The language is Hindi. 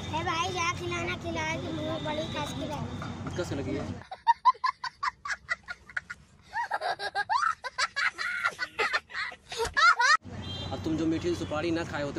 भाई खिलाना खिलाया बहुत कस लगी है तुम जो मीठी सुपारी ना खाए होते